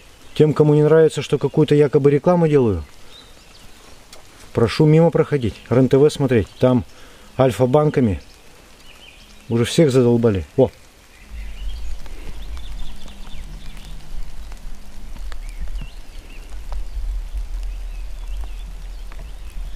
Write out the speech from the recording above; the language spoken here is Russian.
Тем, кому не нравится, что какую-то якобы рекламу делаю, прошу мимо проходить, РНТВ смотреть. Там альфа-банками уже всех задолбали. О,